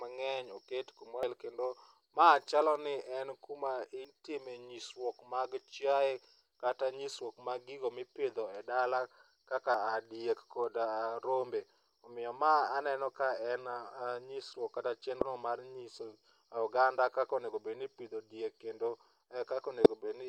mangeny oket kumoro achiel kendo ma chaloni en kuma itime nyisruok mag chiaye kata nyisruok mag gigo mipidho e dala kaka diek kod rombe. Omiyo ma aneno ka en nyisruok kata chenro no mar nyiso oganda kaka onego obedni ipidho diek kendo kaka onego obed ni